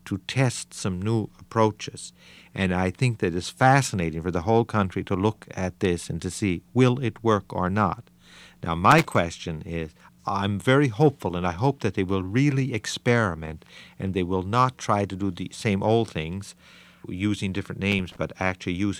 to test some new approaches. And I think that it's fascinating for the whole country to look at this and to see will it work or not. Now, my question is I'm very hopeful, and I hope that they will really experiment and they will not try to do the same old things using different names, but actually using